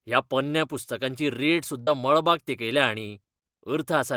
ह्या पोन्न्या पुस्तकांची रेट सुद्दां मळबाक तेंकयल्या हाणीं, अर्थ आसा